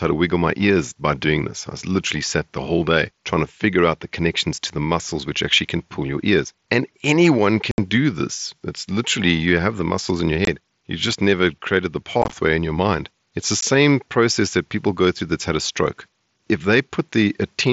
how to wiggle my ears by doing this. I was literally sat the whole day trying to figure out the connections to the muscles which actually can pull your ears. And anyone can do this. It's literally you have the muscles in your head. You just never created the pathway in your mind. It's the same process that people go through that's had a stroke. If they put the attention